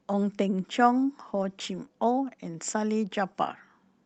Ong Teng Cheong Hor Chim Or and Salleh Japar